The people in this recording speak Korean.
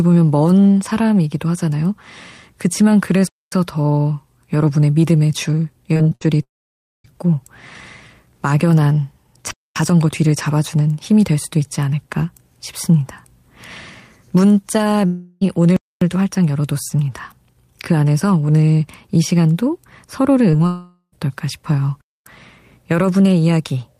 보면 먼 사람이기도 하잖아요. 그치만 그래서 더 여러분의 믿음의 줄, 연줄이 있고 막연한 자전거 뒤를 잡아주는 힘이 될 수도 있지 않을까 싶습니다. 문자 오늘도 활짝 열어뒀습니다. 그 안에서 오늘 이 시간도 서로를 응원해보면 어떨까 싶어요. 여러분의 이야기,